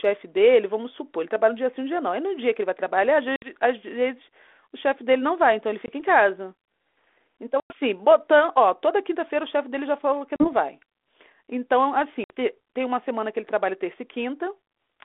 chefe dele, vamos supor, ele trabalha um dia sim, um dia não. Aí no dia que ele vai trabalhar, às ve- às vezes o chefe dele não vai, então ele fica em casa. Então assim, botando, ó, toda quinta-feira o chefe dele já falou que vai. Então, assim, te- tem uma semana que ele trabalha terça e quinta.